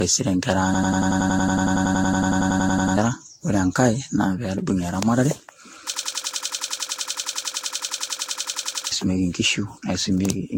taata nkera ang nkera. ore enkae, naa pee ibung'i eramatare. nisumieki